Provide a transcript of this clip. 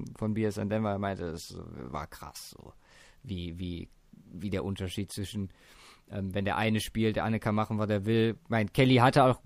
von BSN Denver. Er meinte, es war krass, so wie wie wie der Unterschied zwischen ähm, wenn der eine spielt, der andere kann machen, was er will. Mein Kelly hatte auch